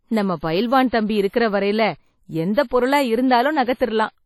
நம்ம பயில்வான் தம்பி இருக்குற வரையிலே எந்த பொருளா இருந்தாலும் நகுத்திறலாம்.